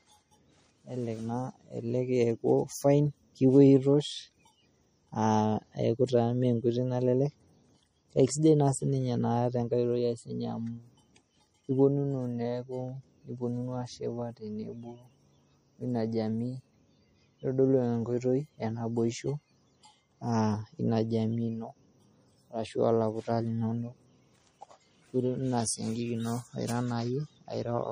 nelelek eepo fain kipoi aitoosh, neaku taa mee enkuti nalelek, ekesidai sii ninye naa te enkae oitoi sii ninye amuu iponunu neaku niponunu aashipa tenebo oina jamii nedolu naa enkoitoi enaboisho aa ina jamii ino ashu alaptani linonomore duo aaesiankiki ino ira naado iye